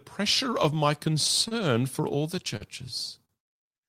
pressure of my concern for all the churches.